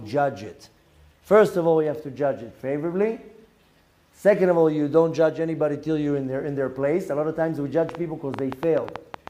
judge it. First of all, we have to judge it favorably. Second of all, you don't judge anybody till you're in their, in their place. A lot of times we judge people because they failed.